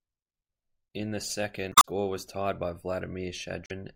In the second score was tied by Vladimir Shadrin